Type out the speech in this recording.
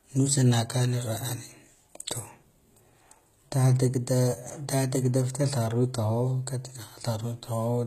nus naka nigha ane to dadik dadik da futa th nghar wetigho gatgaha thaghar witigho